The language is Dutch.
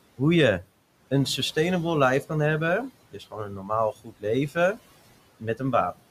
Hoe je een sustainable life kan hebben, dus gewoon een normaal goed leven met een baan.